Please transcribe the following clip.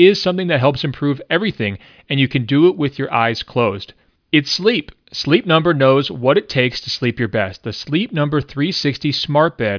is something that helps improve everything, and you can do it with your eyes closed. It's sleep. Sleep Number knows what it takes to sleep your best. The Sleep Number 360 Smart Bed